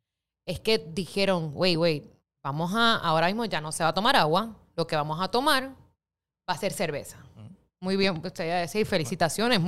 es que dijeron, wait, wait, vamos a, ahora mismo ya no se va a tomar agua, lo que vamos a tomar va a ser cerveza. Mm. Muy bien, usted ya decía, felicitaciones,